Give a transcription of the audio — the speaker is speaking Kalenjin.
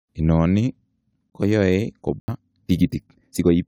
Inoni koyoe kobwaa tigitik sikoib